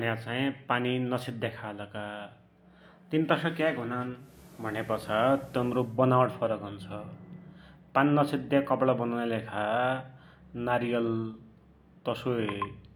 भुण्या चाही पानी नछिद्या खालका । तिन तसा क्याकी हुनान्, भुण्यापाछा तनरो बनावट फरक हुन्छ, पानी नछिद्या कपडा बनुनाकी लेखा नारीयल, तसोइ